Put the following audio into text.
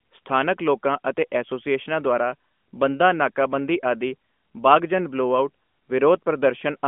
ਸਥਾਨਕ ਲੋਕਾਂ ਅਤੇ ਐਸੋਸੀਏਸ਼ਨਾਂ ਦੁਆਰਾ ਬੰਧਾਂ ਨਾਕਾਬੰਦੀ ਆਦਿ ਬਾਘਜਨ ਬਲਓਆਊਟ, ਵਿਰੋਧ ਪ੍ਰਦਰਸ਼ਨ